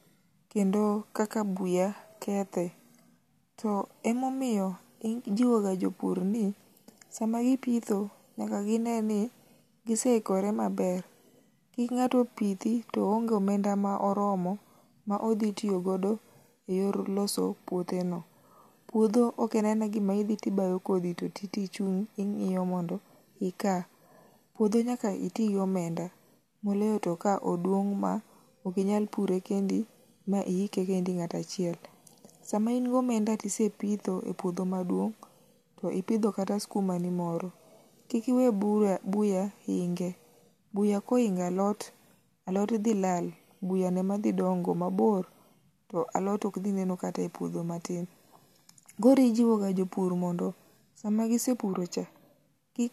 Kendo kaka buya kethe. To emomiyo ijiwoga jopur ni sama gipitho nyaka gine ni giseikore maber kik ng'ato pithi to oonge omenda ma oromo maodhi tiyo godo eyor loso puotheno. Puodho ok en anena gima idhi to ibayo kodhi toti to ichung' ing'iyo mondo ika. Puodho nyaka iti gi omenda. Moloyo to ka oduong' maok inyal pure kendi ma iike kendi ng'ato achiel. Sama in gi omenda to isepitho e puodho maduong' to ipidho kata sikumani ni moro, kik iwe buya buya inge, buya ka oingo alot, alot dhi lal. Buyano ema dhi dongo mabor to alot to ok dhi neno kata epuodho matn. Koro ijiwoga jopur ni sama gise puroga cha, kik